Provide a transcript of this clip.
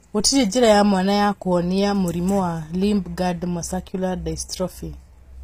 Gũtirĩ njĩra ya mwanya ya kũhonia mũrimũ wa limb girdle muscular dystrophy